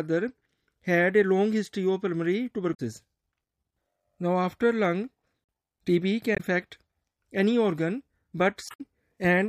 had a long history of pulmonary tuberculosis. Now, after lung, TB can affect any organ but and